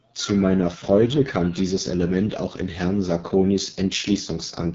Zu meiner Freude kam dieses Element auch in Herrn Sacconis Entschließungsantrag